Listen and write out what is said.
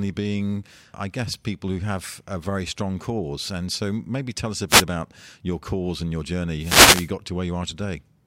being, I guess, people who have a very strong cause. And so maybe tell us a bit about your cause and your journey and how you got to where you are today.